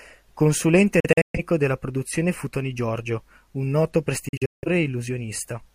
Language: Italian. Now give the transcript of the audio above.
Consulente tecnico della produzione fu Tony Giorgio, un noto prestigiatore e illusionista.